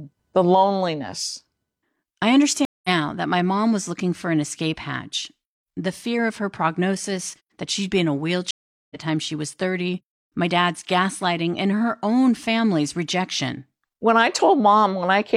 the loneliness. I understand now that my mom was looking for an escape hatch. The fear of her prognosis, that she'd be in a wheelchair time she was 30, my dad's gaslighting, and her own family's rejection. When I told mom, when I came